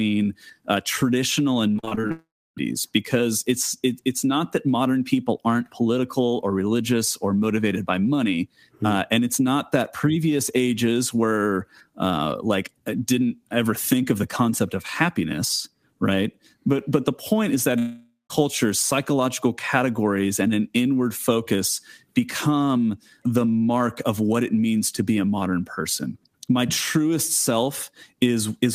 uh, traditional and modern identities, because it's it, it's not that modern people aren't political or religious or motivated by money, hmm. uh, and it's not that previous ages were uh, like uh, didn't ever think of the concept of happiness right but but the point is that cultures psychological categories and an inward focus become the mark of what it means to be a modern person my truest self is is